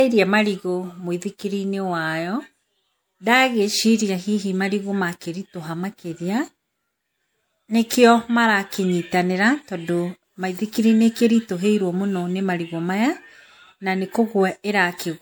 marigũ mũithikiri-inĩ wao. Ndagĩciria hihi marigũ makĩritũha makĩria, nĩkĩo marakĩnyitanĩra tondũ, maithikiri nĩkĩritũhĩirwo mũno nĩ marigũ maya, nĩ kũgwa ĩrakĩgwa,